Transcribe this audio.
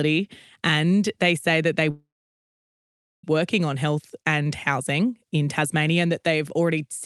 And they say that they working on health and housing in Tasmania and that they've already